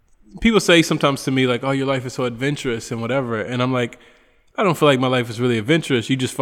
people say sometimes to me like, "Oh, your life is so adventurous and whatever," and I'm like, I don't feel like my life is really adventurous. You just